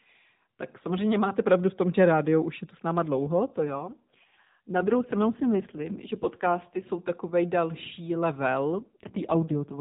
Tak samozřejmě máte pravdu v tom, že rádio už je tu s náma dlouho, to jo. Na druhou stranu si myslím, že podcasty jsou takový další level té audiotvorby,